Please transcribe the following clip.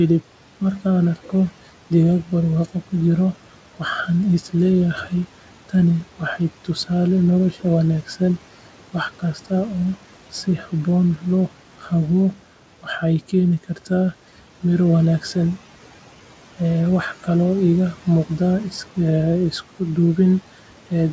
hilib. Marka aan arko digaag barwaaqo ku jira, waxaan is leeyahay tani waa tusaale nolosha wanaagsan, wax kasta oo si habboon loo hago waxay keeni karaan miro wanaagsan. Waxaa kaloo iiga muuqata isku duubni, gaar